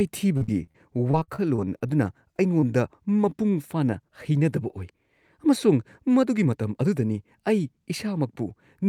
ꯃꯥꯏꯊꯤꯕꯒꯤ ꯋꯥꯈꯜꯂꯣꯟ ꯑꯗꯨꯅ ꯑꯩꯉꯣꯟꯗ ꯃꯄꯨꯡꯐꯥꯅ ꯍꯩꯅꯗꯕ ꯑꯣꯏ ꯑꯃꯁꯨꯡ ꯃꯗꯨꯒꯤ ꯃꯇꯝ ꯑꯗꯨꯗꯅꯤ ꯑꯩ ꯏꯁꯥꯃꯛꯄꯨ